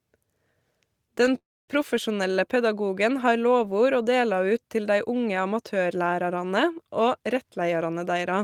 Den profesjonelle pedagogen har lovord å dela ut til dei unge amatørlærarane og rettleiarane deira.